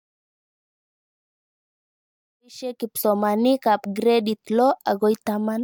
makarkei muswognatet eng' ole poishe kipsomanik ab gradit loo akoi taman